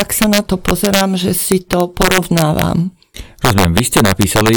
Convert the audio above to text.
tak sa na to pozerám, že si to porovnávam. Rozumiem, vy ste napísali